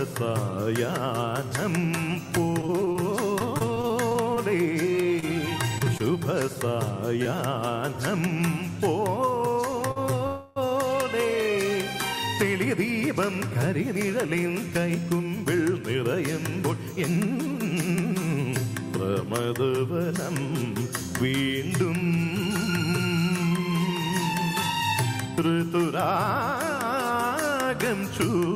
ശുഭസായാനം പോ രസായാനം പോലെ തെളിദീപം കരിനിഴലിൻ കൈക്കുമ്പിൾ നിറയുമ്പോൾ എൻ പ്രമദവനം വീണ്ടും ഋതുരാഗം